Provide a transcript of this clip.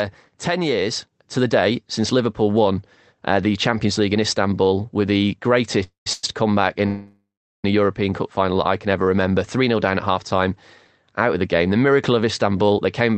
10 years to the day since Liverpool won uh, the Champions League in Istanbul with the greatest comeback in a European Cup final that I can ever remember. 3 0 down at half time out of the game. The miracle of Istanbul. They came